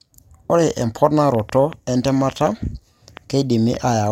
Emponaroto entemata keidimi ayau pee eretu